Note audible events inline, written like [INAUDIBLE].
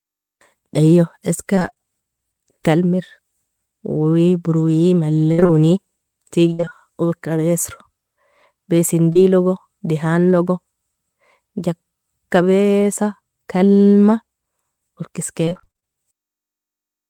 Aio iska [HESITATION] kalmer oie borwe malironi tigja orka besro, bisendelogo dehanlogo jaka besa kalma orka askero.